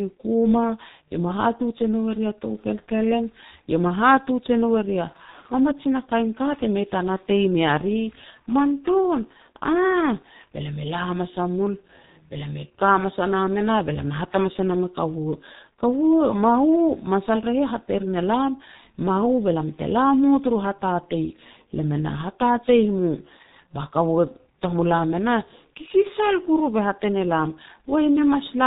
u kuma, iau ma hatuj e nou e ri a tou kelkeleng, iau me hatuj e nou eri a mamajin a kain ka ti mei ta natei mea ri", "Man tun", "Aah." Be lam e la hamas a mul, be lam e ka hamas a nam e nah, be lam na hat hamas e nam e kaua. "Kaua, mahu, masal re heh hat e rin elam, mahu be lam te la mu tur hatatei, lam e na hatatei mu." Ba kaua tamulam e nah, kikisal kuru be hat e ne lam, "Wei me mas la